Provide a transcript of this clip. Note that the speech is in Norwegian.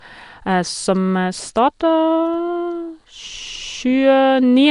Som starter tjueniende